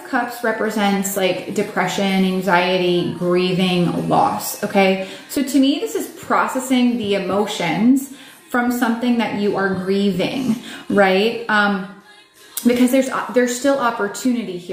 Cups represents like depression, anxiety, grieving, loss, okay? So to me, this is processing the emotions from something that you are grieving, right? Um, because there's uh, there's still opportunity